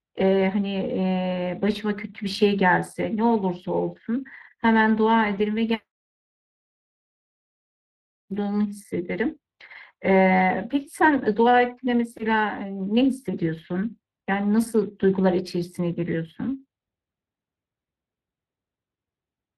e, hani e, başıma kötü bir şey gelse, ne olursa olsun hemen dua ederim ve geldiğimi hissederim. Ee, peki sen dua ettiğinde mesela e, ne hissediyorsun? Yani nasıl duygular içerisine giriyorsun?